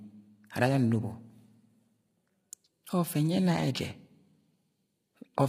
ara ha anonobo ọvẹn yẹ ẹna yẹ jẹ,